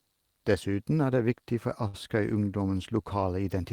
Dessuten er det viktig for Askøy-ungdommens lokale